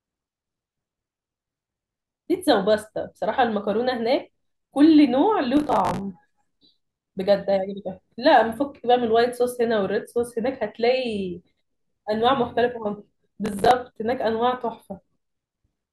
بيتزا وباستا بصراحة المكرونة هناك كل نوع له طعم بجد هيعجبك لا مفك بقى من الوايت صوص هنا والريد صوص هناك هتلاقي أنواع مختلفة خالص بالظبط هناك أنواع تحفة